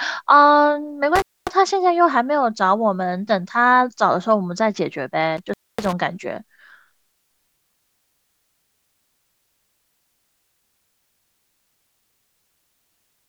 嗯、没关他现在又还没有找我们，等他找的时候我们再解决呗，感觉。